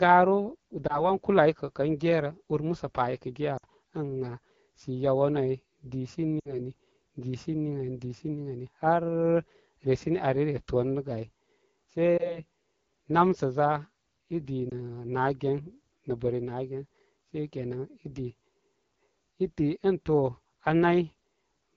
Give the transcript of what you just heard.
garə wan kulə ay kə kən gerə ur musəpa ay kə ge ya ən gliə. si yawanu ai disi ən nin ani disi ən nin ani disi ən ani har resini ar i re tonəgə ay sə namsə za i di nə naagen bəri naagen. Sekena idi-idi ən to aa nay,